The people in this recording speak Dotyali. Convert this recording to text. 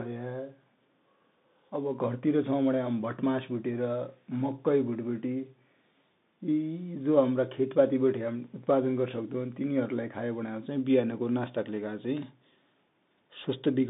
भया ,अब घरतिर छौ भन्या भट्मास भुटेर, मकै भुटबटी, यि यि जो हमरा खेतपाति बठे उत्पादन गर्सक्दौ । तिनि हरु लाइ खायो भन्या पछा चाइ बिहान को नस्ता कि लेखा चाइ स्वोस्थ